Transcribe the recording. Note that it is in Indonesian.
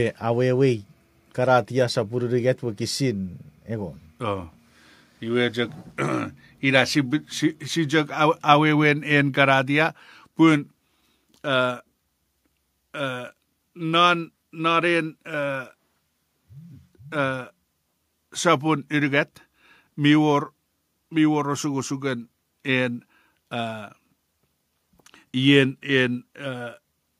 awe awe karatia ya sa puru riget wa kisin ego oh iwe jak ira si si, si jak awe wen en karatia ya, pun uh, eh, uh, non norin uh, uh, sabun yrigat miwor miwor sugusugan en uh, øh, ien en uh, øh,